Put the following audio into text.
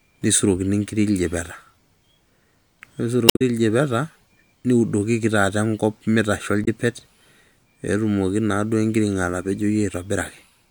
nisurokini nkiri iljipeta. Ore pisurokini iljipeta, niudokiki taata enkop, mitasho oljipet, petumoki naduo enkiring'o atapejoyu aitobiraki.